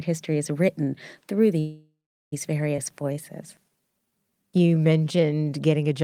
history is written through these various artists' voices. You mentioned getting a